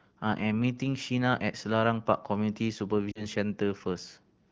I am meeting Sheena at Selarang Park Community Supervision Centre first